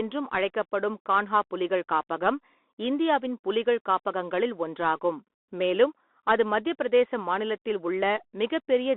என்றும் அழைக்கப்படும் கான்ஹா புலிகள் காப்பகம் இந்தியாவின் புலிகள் காப்பகங்களில் ஒன்றாகும், மேலும் அது மத்திய பிரதேச மாநிலத்தில் உள்ள மிகப் பெரிய